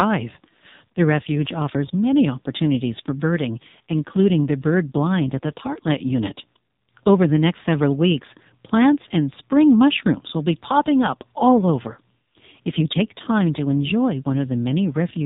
arrive. The refuge offers many opportunities for birding, including the bird blind at the Tarlatt unit. Over the next several weeks, plants and spring mushrooms will be popping up all over. If you take time to enjoy one of the many refuge